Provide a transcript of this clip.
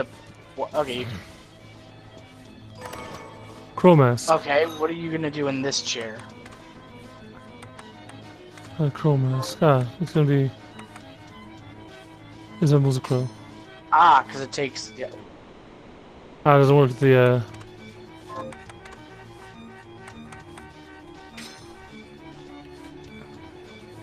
a... Okay. Chromass. Okay, what are you gonna do in this chair? A mask. Ah, it's gonna be... Is a Crow. Ah, because it takes. Yeah, Ah, it doesn't work with the. Uh...